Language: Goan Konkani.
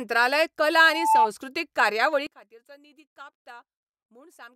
मंत्रालय कला आनी संस्कृतीक कार्यावळींखातीरचो निधी कांपता म्हूण सामकी